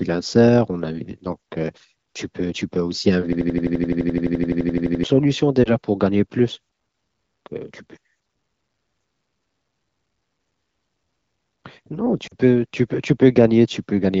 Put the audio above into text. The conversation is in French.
freelancer, on a, donc euh, tu peux, tu peux aussi investir. de solutions déjà pour gagner plus. Euh, tu peux Non, tu peux, tu peux, tu peux gagner, tu peux gagner